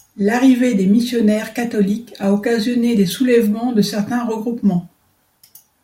L'arrivée des missionnaires catholiques a occasionné des soulèvements de certains regroupements.